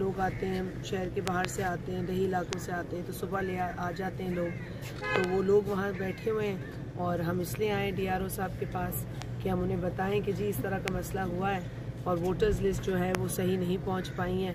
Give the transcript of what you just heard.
लोग आते हैं शहर के बाहर से आते हैं दही इलाकों से आते हैं तो सुबह ले आ, आ जाते हैं लोग तो वो लोग वहाँ बैठे हुए हैं और हम इसलिए आए डी साहब के पास कि हम उन्हें बताएं कि जी इस तरह का मसला हुआ है और वोटर्स लिस्ट जो है वो सही नहीं पहुंच पाई